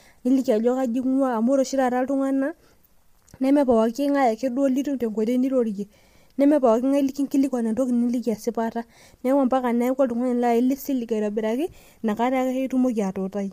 iltung'anak neme pooki ng'ae inkilikuan entoki nikiliki esipata.